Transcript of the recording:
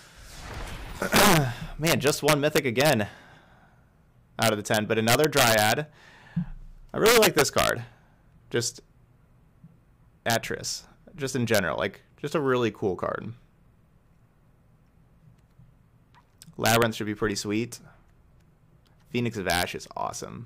Man, just one mythic again out of the 10, but another Dryad. I really like this card. Just Atris. Just in general. Like, just a really cool card. Labyrinth should be pretty sweet. Phoenix of Ash is awesome.